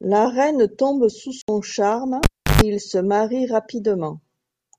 La reine tombe sous son charme ils se marient rapidement.